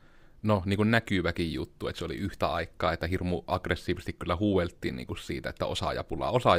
no, niin kuin näkyväkin juttu, että se oli yhtä aikaa, että hirmu aggressiivisesti kyllä huueltiin niin kuin siitä, että osaajapulaa,